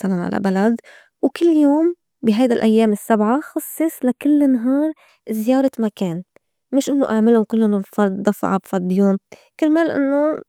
على بلد وكل يوم بي هيدا الأيّام السّبعة خصّص لا كل نهار زيارة مكان مش إنّو أعملُن كلُّن بفرد دفعة بفرد يوم كرمال إنّو